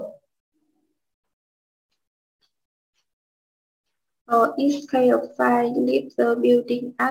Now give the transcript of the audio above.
Or of clarify leave the building as